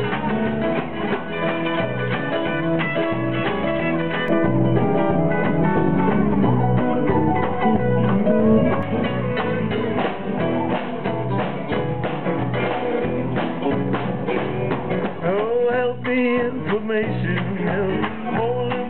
information else more